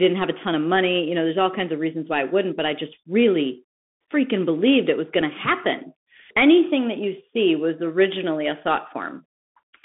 didn't have a ton of money. You know, there's all kinds of reasons why it wouldn't, but I just really freaking believed it was going to happen. Anything that you see was originally a thought form.